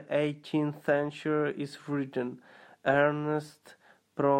eighteenth century is written, Ernest